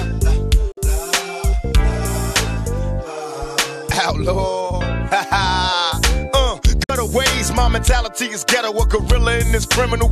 out, Lord. Ha ha better ways. My mentality is ghetto, a gorilla in this criminal